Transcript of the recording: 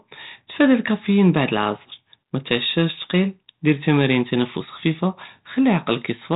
תפעדי אלקאפין בדעל אלעצר מא תתעשאש תקיל, דר תמארין תנפאס חפיפה חלילי עקלכ יספה